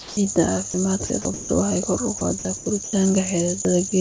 Ciidda caafimaadka qabta waxay kor u qaadaa koritaanka xididdada